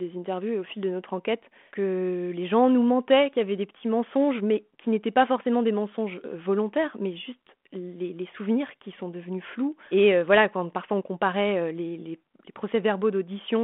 des interviews et au fil de notre enquête que les gens nous mentaient, qu'il y avait des petits mensonges, mais qui n'étaient pas forcément des mensonges euh, volontaires, mais juste les, souvenirs qui sont devenus flous. Et euh, voilà, quand parfois on comparait les les procès-verbaux d'audition